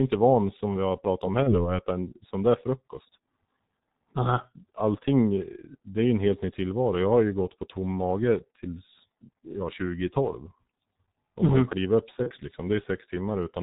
inte van som vi har pratat om att äta en sån där frukost. Allting, det är ju en helt ny tillvaro. Jag har ju gått på tom mage tills jag 2012. Om mm. man mhm. kliver upp sex liksom, det är sex timmar utan